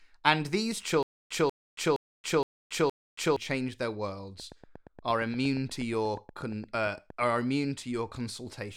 And these children change their worlds are immune to your con- uh, are immune to your consultations.